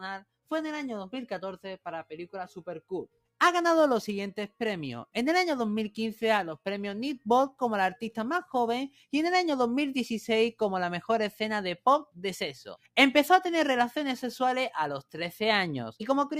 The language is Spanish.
fue en el año 2014 para la película Super Cool. Ha ganado los siguientes premios. En el año 2015 a los premios bot como la artista más joven y en el año 2016 como la mejor escena de pop de sexo. Empezó a tener relaciones sexuales a los 13 años y como